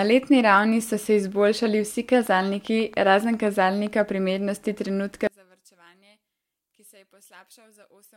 letni ravni so se izboljšali vsi kazalniki, razen kazalnika primernosti trenutka za varčevanje, ki se je poslabšal za osem